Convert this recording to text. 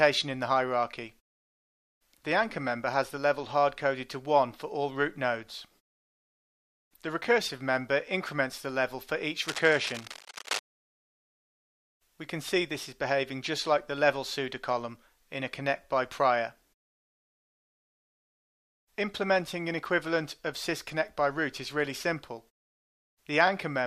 in the hierarchy. The anchor member has the level hard-coded to 1 for all root nodes. The recursive member increments the level for each recursion. We can see this is behaving just like the level pseudo column in a connect by prior. Implementing an equivalent of sysconnect by root is really simple. The anchor